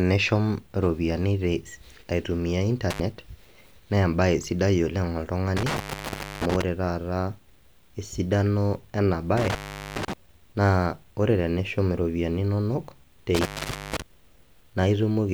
tenishum iropiyiani tes, aitumia internet nee embae sidai oleng oltungani ore taata esidano ena bae naa ore tenishum iropiyiani inonok te naa itumoki